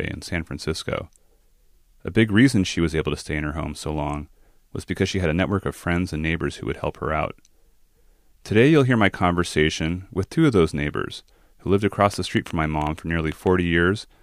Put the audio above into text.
in San Francisco. A big reason she was able to stay in her home so long was because she had a network of friends and neighbors who would help her out. Today, you'll hear my conversation with two of those neighbors who lived across the street from my mom for nearly 40 years